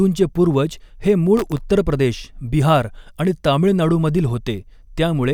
हिंदूंचे पूर्वज हे मूळ उत्तर प्रदेश, बिहार आणि तामीळनाडूमधील होते, त्यामुळे